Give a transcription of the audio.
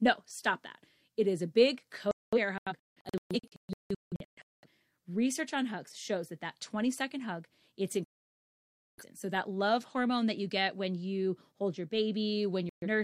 No, stop that. It is a big, cozy bear hug, a like you mean it hug. Research on hugs shows that that 20 second hug it's So, that love hormone that you get when you hold your baby, when you're